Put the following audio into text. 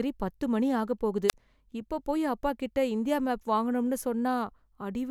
பத்து மணி ஆகப் போகுது. இப்போ போயி அப்பா கிட்ட இந்தியா மேப்பு வாங்கணும்னு சொன்னா அடி